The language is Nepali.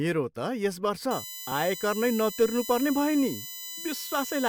मेरो त यस वर्ष आयकर नै नतिर्नुपर्ने भयो नि! विश्वासै